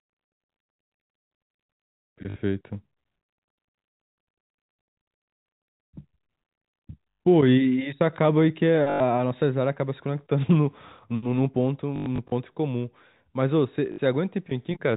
Perfeito. Pô, e e isso acaba aí que é a, a nossa área acaba se conectando no, no, num ponto, no ponto comum. Mas, ô, você aguenta um tempinho aqui, cara?